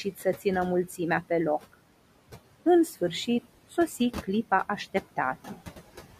să țină mulțimea pe loc. În sfârșit, sosi clipa așteptată.